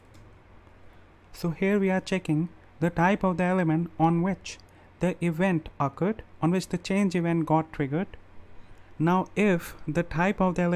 So here we are checking the type of the element on which the event occurred, on which the change event got triggered. Now if the type of the